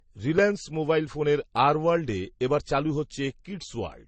Reliance mobile ফোনের আর ওয়ার্ল্ডএ এ বার চালু হচ্ছে কিডস্ওয়ার্ল্ড